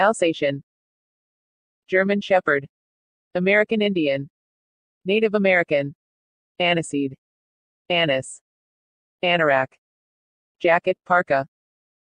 Alsatian. German Shepherd. American Indian. Native American. Aniseed. Anise. Anorak. Jacket, parka.